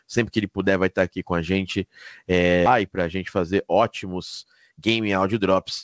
sempre que ele puder vai estar tá aqui com a gente é, e para a gente fazer ótimos game áudio drops